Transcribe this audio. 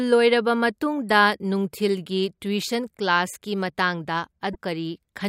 ꯂꯣꯏꯔꯕ ꯃꯇꯨꯡꯗ ꯅꯨꯡꯊꯤꯜꯒꯤ ꯇꯨꯏꯁꯟ ꯀ꯭ꯂꯥꯁꯀꯤ ꯃꯇꯥꯡꯗ ꯀꯔꯤ